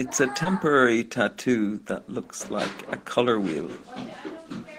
It's a temporary tattoo that looks like... a color wheel?